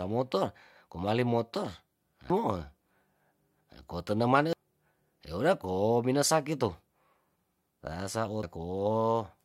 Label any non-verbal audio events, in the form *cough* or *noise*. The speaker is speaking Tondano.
samotor komaling motor *hesitation* wegimume ko tenemaneer ore ko minosakito yaa sa ote koh